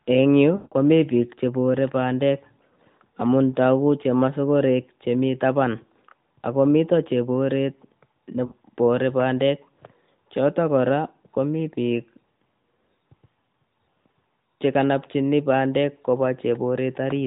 Eng yu komi biik che bore bandek amun tagu chemasogorek che mi taban ago mito cheboret ne bore bandek. Choto kora komi biik chegonopchin bandek kobwa cheboret arit.